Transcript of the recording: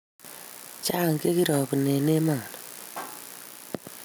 Cha che kirabun en emani